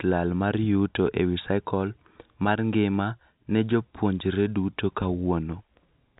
lal mar yuto ewii cycle mar ngima ne jopuonjre duto kawuono.